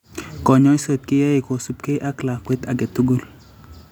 kanyoiset keyoe kosubkei ak lakwet age tugul